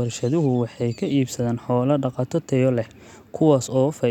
warshaduhu waxay ka iibsadaan xoolo dhaqato tayo leh, kuwaas oo